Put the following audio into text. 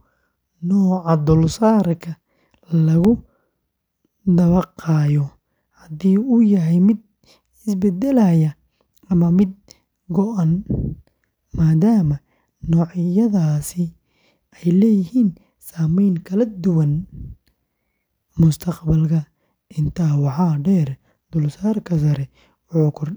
nooca dulsaarka lagu dabaqayo haddii uu yahay mid isbeddelaya ama mid go’an maadaama noocyadaasi ay leeyihiin saameyn kala duwan mustaqbalka. Intaa waxaa dheer, dulsaarka sare wuxuu kordhin